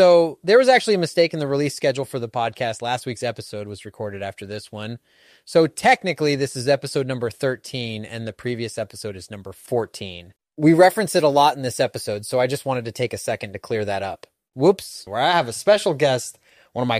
so there was actually a mistake in the release schedule for the podcast. Last week's episode was recorded after this one. So technically, this is episode number 13, and the previous episode is number 14. We reference it a lot in this episode, so I just wanted to take a second to clear that up. Whoops, where I have a special guest, one of my